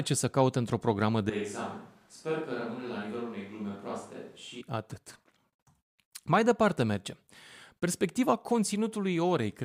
ce să caute într-o programă de examen. Sper că rămâne la nivelul unei glume proaste și atât. Mai departe mergem. Perspectiva conținutului orei cred